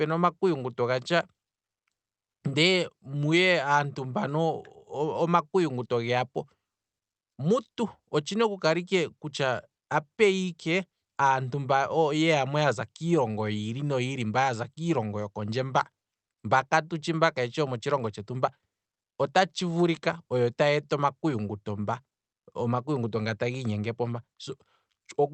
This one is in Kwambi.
omakuyunguto gatsha, ndee muye aantu mbano, omakuyunguto geyapo, mutu otshina okukala apeya ike aantu mba yeya mo yaza kiilongo yiili no yiili mba yaza kiilongo yopondje mba, mba katutshi mba kayeshi yomotshilongo tshetu mba, otatshi vulika oyo ta yeeta omakuyunguto, omakuyunguto nga ta giinyengepo ngaa,